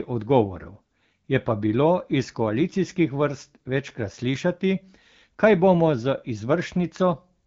odgovorov, je pa bilo iz koalicijskih vrst večkrat slišati, kaj bomo z izvršnico